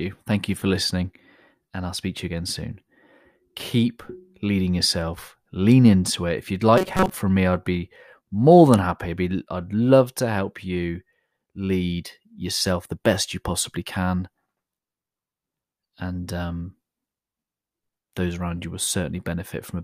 you. Thank you for listening, and I'll speak to you again soon. Keep leading yourself, lean into it. If you'd like help from me, I'd be more than happy. I'd, be, I'd love to help you lead yourself the best you possibly can. And um, those around you will certainly benefit from a